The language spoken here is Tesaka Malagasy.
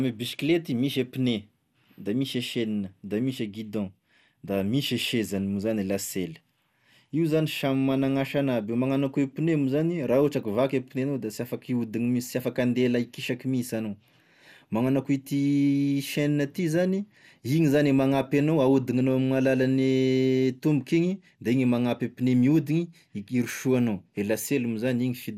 bisiklety, misy e pneu da misy e chaine, da misy e gidon da misy sezany moa zany, lasely, io zany samy magnan'asagn'aby io, magnano akoa e pneu moa zany, raha ohatra ka vaky e pneu-gnao da sy afaky hiodigny mihinsy sy afaky hande na hikisaky mihinsy anao, magnano akoa ity chaine ty zany, igny zany e magnampy anao ahodignanao amin'alalagn' ny tomboka igny de igny e magnampy e pneu miodigny hig- hirosoanao de lasely moa zany igny